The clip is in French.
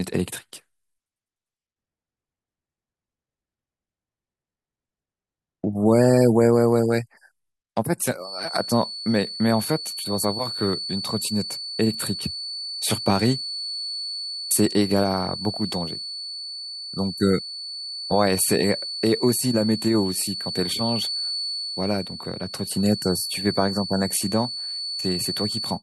électrique. Ouais, ouais, ouais, ouais, ouais. En fait, c'est- euh, attends, mais, mais en fait, tu dois savoir que une trottinette électrique sur Paris, c'est égal à beaucoup de dangers. Donc, euh, Ouais, c'est et aussi la météo aussi quand elle change. Voilà, donc euh, la trottinette, euh, si tu fais par exemple un accident, c'est c'est toi qui prends.